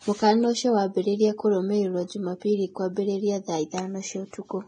Mũkana ũcio wambirie kũrũmĩrĩrwo Jumabiri kũambĩrĩria thaa ithano cia ũtukũ.